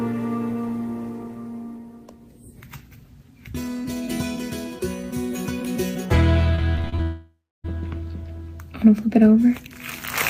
gonna flip it over.